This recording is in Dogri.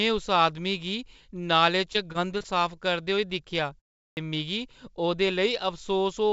उस आदमी गी नाले चा गंद साफ करदे दिक्खेआ ते मिगी ओह्दे लेई अफसोस